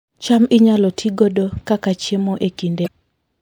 cham inyalo ti godo kaka chiemo e kinde